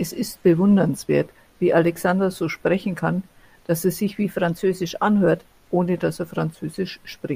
Es ist bewundernswert, wie Alexander so sprechen kann, dass es sich wie französisch anhört, ohne dass er französisch spricht.